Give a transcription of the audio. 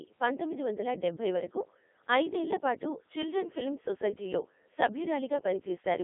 పంతొమ్మిది వందల డబ్బై వరకు, ఐదేళ్ల పాటు చిల్డ్రన్ ఫిల్మ్ సొసైటీలో సభ్యురాలిగా పనిచేశారు.